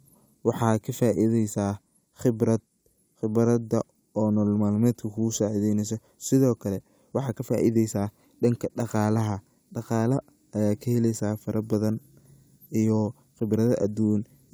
waxaa ka faideysa khibrad khibrada oo nolal maalmeedka kugu saacideyneyso sidokale waxaa ka faideysa danka daqaalaha. Daqaala ayaa kaheleysa fara badan iyo khibrada aduun